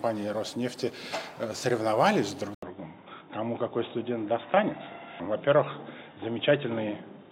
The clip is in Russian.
компаний Роснефти э, соревновались друг с другом, кому какой студент достанется. Во-первых, замечательные